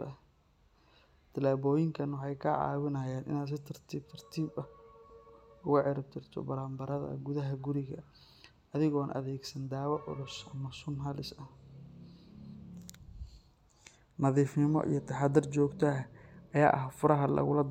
ah. Tallaabooyinkan waxay kaa caawinayaan in aad si tartiib tartiib ah uga ciribtirto baranbarada gudaha gurigaaga adigoon adeegsan dawo culus ama sun halis ah. Nadiifnimo iyo taxaddar joogto ah ayaa ah furaha lagula